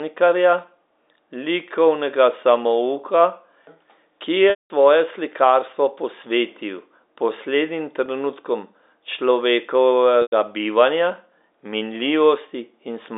Tisnikarja, likovnega samouka, ki je svoje slikarstvo posvetil poslednjim trenutkom človekovega bivanja, minljivosti in